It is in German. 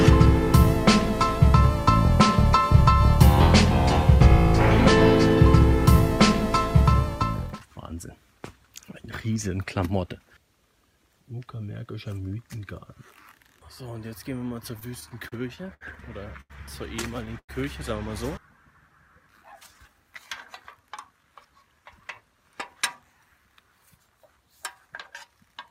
Klamotte. Uckermärkischer Mythengarten. So, und jetzt gehen wir mal zur Wüstenkirche. Oder zur ehemaligen Kirche, sagen wir mal so.